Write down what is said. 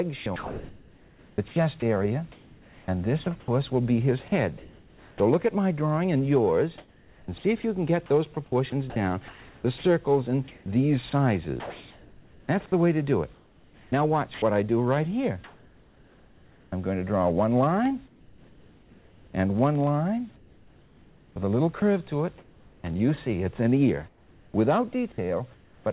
legs showing, the chest area, and this, of course, will be his head. So look at my drawing and yours and see if you can get those proportions down, the circles in these sizes. That's the way to do it. Now watch what I do right here. I'm going to draw one line and one line with a little curve to it, and you see it's an ear without detail, but